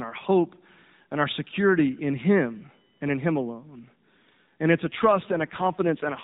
our hope and our security in Him and in Him alone. And it's a trust and a confidence and a